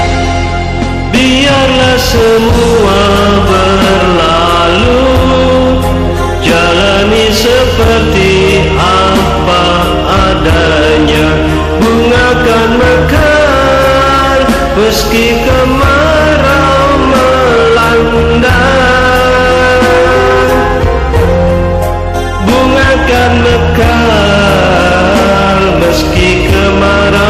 semua berlalu Jalani seperti apa adanya Bunga kan mekar meski kemarau melanda Bunga kan mekar